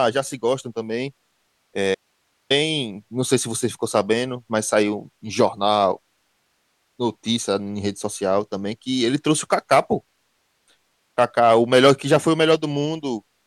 já se gostam também. É, também, não sei se você ficou sabendo, mas saiu em jornal, notícia, em rede social também, que ele trouxe o Kaká, pô. Kaká, o melhor que já foi o melhor do mundo